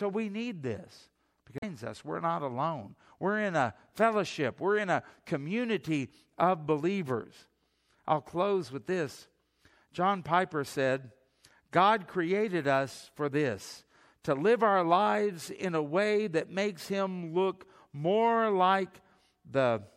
we need this because reminds us we're not alone. We're in a fellowship, we're in a community of believers. I'll close with this. John Piper said, God created us for this to live our lives in a way that makes Him look more like the